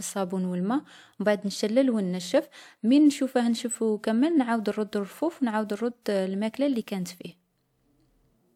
بالصابون و الما و مبعد نشلّل و نّشّف. من نشوفه نشف و كمّل نعاود نرد الرفوف و نعاود نرد الماكلة لي كانت فيه.